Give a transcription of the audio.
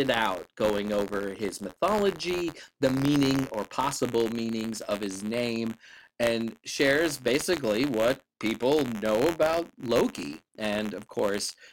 it out, going over his mythology, the meaning or possible meanings of his name, and shares basically what people know about Loki and, of course,